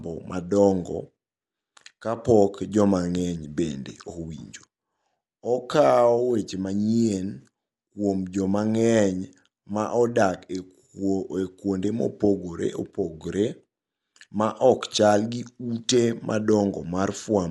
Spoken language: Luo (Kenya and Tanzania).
madongo, kapok joma ng'eny bende owinjo. Okao weche manyien kuom joma ng'eny maodak e kuonde mopogore opogore maok chalgi ute madongo mar fuambo